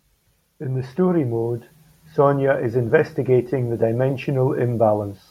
In the story mode, Sonya is investigating the dimensional imbalance.